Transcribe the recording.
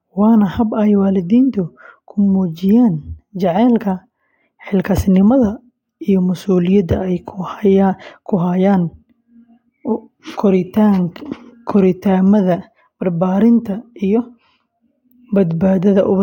waana hab ay waalidiintu ku muujiyaan jacaylka, xilkasnimada, iyo masuuliyadda ay u hayaan korriimada, barbaarinta, iyo badbaadada